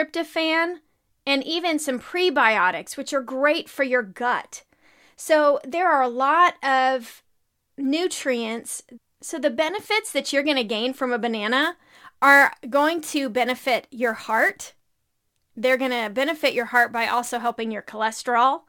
tryptophan, and even some prebiotics, which are great for your gut. So there are a lot of nutrients. So the benefits that you're going to gain from a banana are going to benefit your heart. They're going to benefit your heart by also helping your cholesterol.